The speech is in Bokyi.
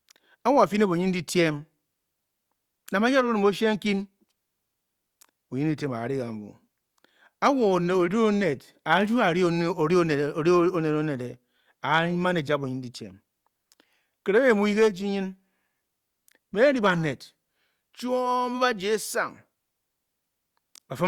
a wor a fele bo yen letem na le ge lem osheir nkem bo yen letem ba lee gamu wor o'le o'nel ba le ba lee air o'le o'nel ah manija bo yen letem nkele be mo yen le a ginin meh re ba'nel choir mbe ba jar asang ba fe